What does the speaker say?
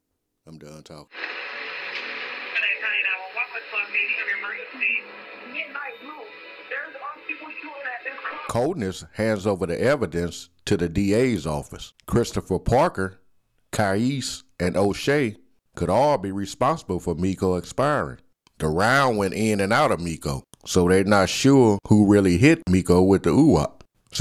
I'm done talking. Coldness hands over the evidence to the DA's office. Christopher Parker, Kais, and O'Shea could all be responsible for Miko expiring. The round went in and out of Miko, so they're not sure who really hit Miko with the ooh-whop. So